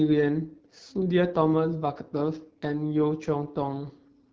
Lian Sudhir Thomas Vadaketh and Yeo Cheow Tong